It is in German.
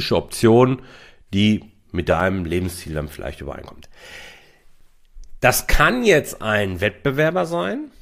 Option, die mit deinem Lebensziel dann vielleicht übereinkommt. Das kann jetzt ein Wettbewerber sein,